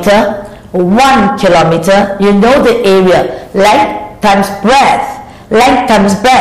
one kilometer. You know the area, length times breadth, length times breadth.